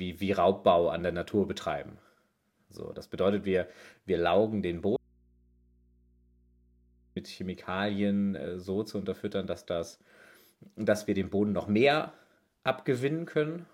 wie, wie Raubbau an der Natur betreiben. So, das bedeutet, wir, wir laugen den Boden mit Chemikalien äh, so zu unterfüttern, dass, das, dass wir den Boden noch mehr abgewinnen können,